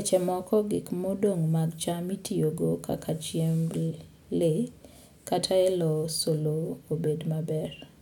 Seche moko, gik modong' mag cham itiyogo kaka chiemb le kata e loso lowo obed maber.